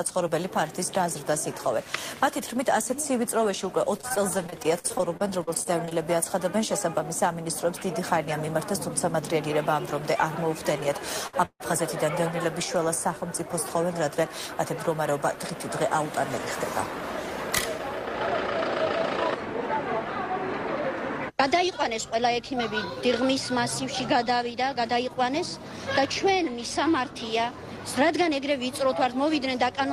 საცხოვრებელი ფართის დაზრდას ითხოვენ. მათი თქმით, ასეთ სივიწროვეში უკვე 20 წელზე მეტია ცხოვრობენ, როგორც დევნილები აცხადებენ შესაბამის სამინისტროებს დიდი ხანია მიმართეს, თუმცა მათ რეალირება ამ დრომდე არ მოუხდენიათ. აფხაზეთიდან დევნილების შველა სახელმწიფოს თხოვენ, რადგან მათი მდგომარეობა დღითიდღე აუტანელი ხდება. გადაიყვანეს ყველა ექიმები დიღმის მასივში გადავიდა, გადაიყვანეს და ჩვენ მისამართია რადგან ეგრე ვიწროთ ვართ მოვიდნენ და